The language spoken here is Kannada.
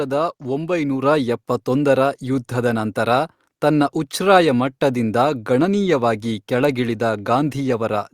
ಒಂಬೈನೂರ ಎಪ್ಪತ್ತೊಂದರ ಯುದ್ಧದ ನಂತರ ತನ್ನ ಉಚ್ಛ್ರಾಯ ಮಟ್ಟದಿಂದ ಗಣನೀಯವಾಗಿ ಕೆಳಗಿಳಿದ ಗಾಂಧಿಯವರ